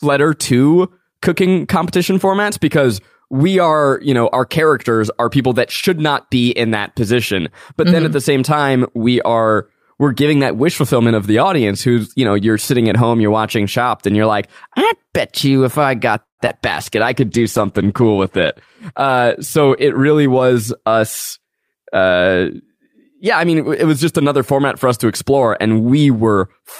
letter to cooking competition formats because we are, you know, our characters are people that should not be in that position. But mm-hmm. then at mm-hmm. the same time, we are we're giving that wish fulfillment of the audience who's, you know, you're sitting at home, you're watching Chopped, and you're like, I bet you if I got that basket, I could do something cool with it. Uh, so it really was us. Uh, yeah, I mean, it was just another format for us to explore, and we were